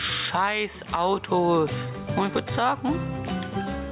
Scheiß Autos! Und ich würde sagen.